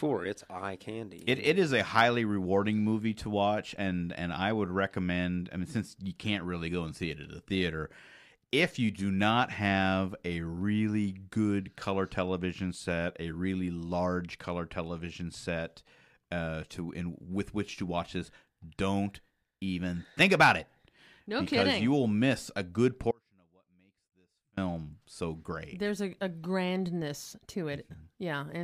before, it's eye candy. It, it is a highly rewarding movie to watch, and and I would recommend. I mean, since you can't really go and see it at a theater. If you do not have a really good color television set, a really large color television set, uh, to in with which to watch this, don't even think about it. No because kidding. you will miss a good portion film so great. There's a, a grandness to it. Yeah, and,